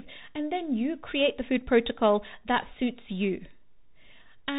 and then you create the food protocol that suits you.